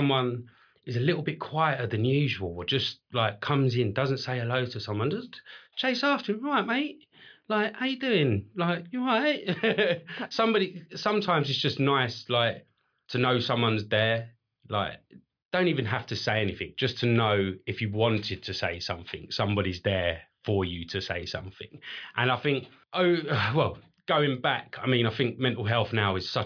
someone is a little bit quieter than usual, or just like comes in, doesn't say hello to someone, just chase after him. right, mate. Like, how you doing? Like, you alright? Somebody. Sometimes it's just nice, like, to know someone's there. Like, don't even have to say anything, just to know if you wanted to say something, somebody's there for you to say something. And I think, oh, well, going back, I mean, I think mental health now is such